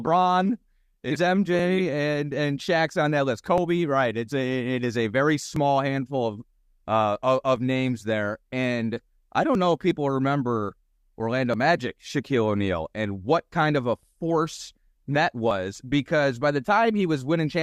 LeBron, it's MJ, and and Shaq's on that list. Kobe, right? It's a it is a very small handful of uh, of, of, names there. And I don't know if people remember Orlando Magic, Shaquille O'Neal, and what kind of a force that was because by the time he was winning